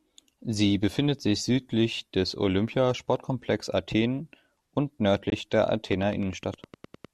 Sie befindet sich südlich des Olympia-Sportkomplex Athen und nördlich der Athener Innenstadt.